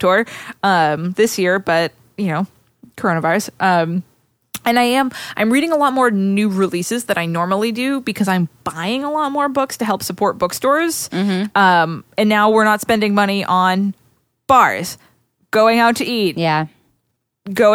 tour um, this year, but you know, coronavirus. Um, and I am I'm reading a lot more new releases that I normally do because I'm buying a lot more books to help support bookstores. Mm-hmm. Um, and now we're not spending money on bars, going out to eat, yeah, going